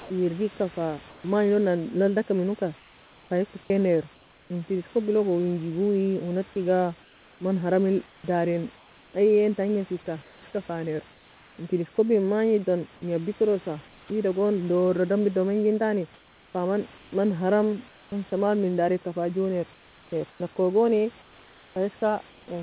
werie ka, magne log naldakei menieka fa ken niaro, en telescope logo wingi goo onatoi ga man haram darie aei teng fe eka aska fa near. In telescope magne eidan gnbikerosa wida goon doro dambie edo mengei entani fa man haram man samal men dareika fa goo naer, naeko gonei fa eska owen